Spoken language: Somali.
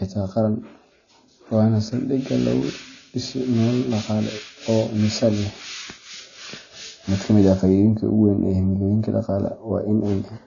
xitaa qaran, waana saldhigga lagu dhiso nolol dhaqaale oo miisaan leh. Mid ka mid ah faa’iidooyinka ugu weyn ee himilooyinka dhaqaale waa in ay